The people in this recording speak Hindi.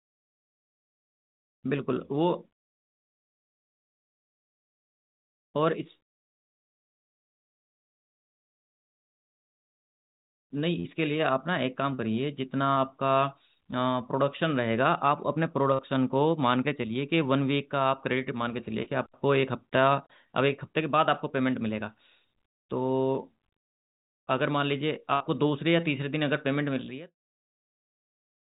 बिल्कुल वो और इस नहीं इसके लिए आप ना एक काम करिए जितना आपका प्रोडक्शन रहेगा आप अपने प्रोडक्शन को मान के चलिए कि वन वीक का आप क्रेडिट मान के चलिए कि आपको एक हफ्ता अब एक हफ्ते के बाद आपको पेमेंट मिलेगा तो अगर मान लीजिए आपको दूसरे या तीसरे दिन अगर पेमेंट मिल रही है तो भी मैं मान कहूंगा कि